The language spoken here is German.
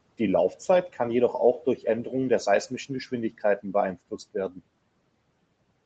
Die Laufzeit kann jedoch auch durch Änderungen der seismischen Geschwindigkeiten beeinflusst werden.